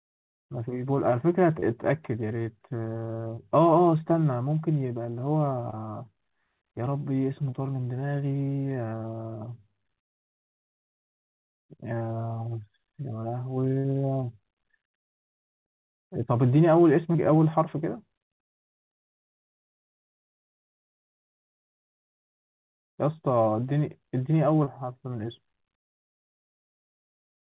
ما فيش بول على فكرة ات- اتأكد يا ريت اه اه آه، استنى ممكن يبقى اللي هو يا ربي اسمه طار من دماغي آه يا يا لهوي طب اديني اول اسم اول حرف كده يا اسطى اديني اديني اول حرف من اسم